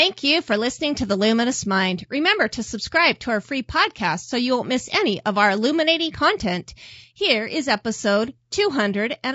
Thank you for listening to The Luminous Mind. Remember to subscribe to our free podcast so you won't miss any of our illuminating content. Here is episode 211.